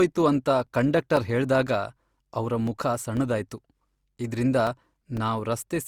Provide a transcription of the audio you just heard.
ಹೊಯ್ತು ಅಂತ ಕಂಡಕ್ಟರ್ ಹೇಳ್ದಾಗ ಅವ್ರ ಮುಖ ಸಣ್ಣದಾಯ್ತು, ಇದ್ರಿಂದ ನಾವ್ ರಸ್ತೆ